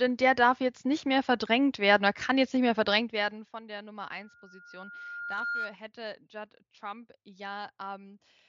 denn der darf jetzt nicht mehr verdrängt werden oder kann jetzt nicht mehr verdrängt werden von der Nummer 1 Position. Dafür hätte Judd Trump ja ähm,